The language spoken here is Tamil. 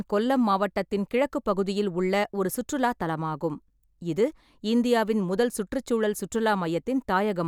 கொல்லம் மாவட்டத்தின் கிழக்குப் பகுதியில் உள்ள ஒரு சுற்றுலாத் தலமாகும், இது இந்தியாவின் முதல் சுற்றுச்சூழல் சுற்றுலா மையத்தின்